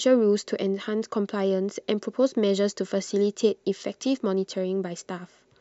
rules to enhance compliance and propose measures to facilitate effective monitoring by staff